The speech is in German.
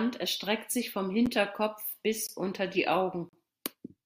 Band erstreckt sich vom Hinterkopf bis unter die Augen.